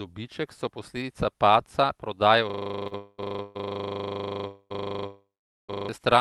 dobiček so posledica padca prodaje se